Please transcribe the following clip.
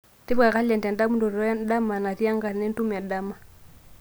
tipika kelande endamunoto edama natii enkarna entumo e dama